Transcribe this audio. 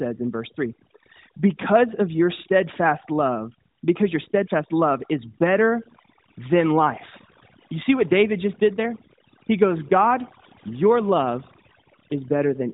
says in verse 3. Because of your steadfast love, because your steadfast love is better than life. You see what David just did there? He goes, God, your love is better than